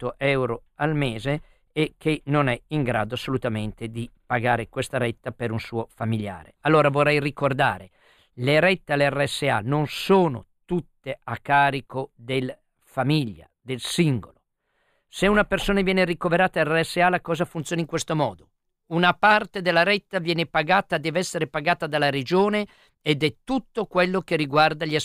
euro al mese e che non è in grado assolutamente di pagare questa retta per un suo familiare. Allora vorrei ricordare, le rette all'RSA non sono tutte a carico del famiglia, del singolo. Se una persona viene ricoverata RSA la cosa funziona in questo modo. Una parte della retta viene pagata, deve essere pagata dalla Regione ed è tutto quello che riguarda gli